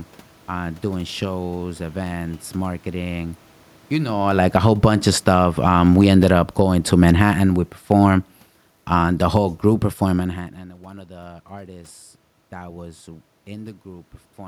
uh, doing shows, events, marketing you know, like a whole bunch of stuff. Um, we ended up going to Manhattan. We performed, and uh, the whole group performed in Manhattan. And one of the artists that was in the group performing